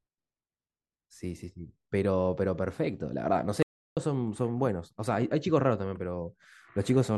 Sí, sí, sí. Pero, pero perfecto, la verdad. No sé, son, son buenos. O sea, hay, hay chicos raros también, pero los chicos